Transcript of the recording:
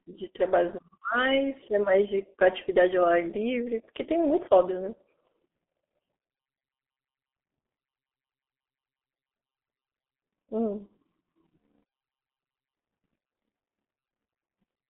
de trabalhos manuais, você é mais de atividade ao ar livre, porque tem muitos hobbies, né? Hum.